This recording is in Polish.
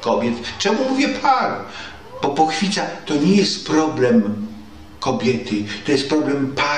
kobiet. Czemu mówię par? Bo pochwica to nie jest problem kobiety, to jest problem